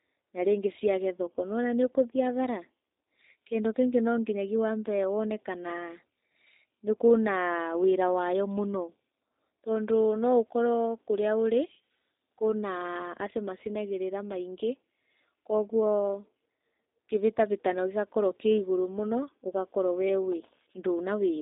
na rĩngĩ ciage thoko, nĩwona nĩũkũthi hathara, kĩndũ kĩngĩ nonginyagi wambe wone kana nĩkũũna wĩra wayo mũno, tondũ noũkoro kũrĩa ũrĩ kũũna acio macinagĩrĩra maiingĩ, koguo kĩvĩtavĩtano gĩgakorwo kĩ igũrũ mũno, ũgakorwo wee ndũna wĩra.